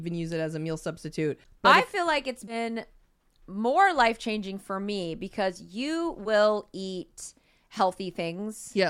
use it as a meal substitute. But I if- feel like it's been more life changing for me because you will eat healthy things.